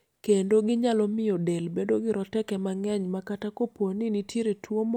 kendo ginyalo miyo del bedo giroteke mang'eny makata koponi nitiere tuo